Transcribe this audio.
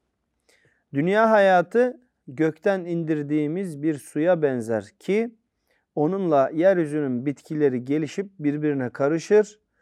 Dünya hayatı gökten indirdiğimiz bir suya benzer ki onunla yeryüzünün bitkileri gelişip birbirine karışır